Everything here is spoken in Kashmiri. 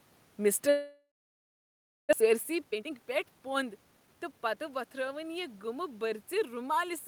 مِسٹر سٲرِسٕے پینٛٹِنگہِ پیٹھ پۄنٛدٕ تہٕ پتہٕ وۄتھرٲوٕن یہِ گُمہٕ بٔرژِ رُمالہِ